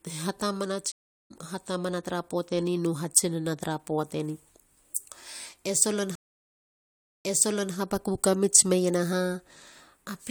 E solon ha baku kamits menowa ha. a